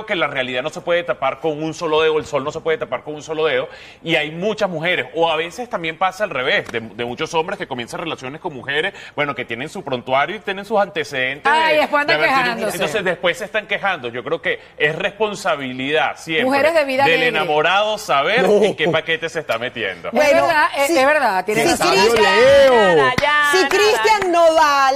que la realidad no se puede tapar con un solo dedo, el sol no se puede tapar con un solo dedo, y hay muchas mujeres, o a veces también pasa al revés, de, muchos hombres que comienzan relaciones con mujeres, bueno, que tienen su prontuario y tienen sus antecedentes. Ah, y después andan quejándose. Entonces después se están quejando. Yo creo que es responsabilidad siempre mujeres de del enamorado saber en qué paquete se está metiendo. Bueno, es verdad, si, es, si Cristian Noval